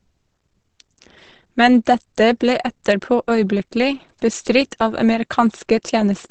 Men dette ble etterpå øyeblikkelig bestridt av amerikanske tjenestemenn.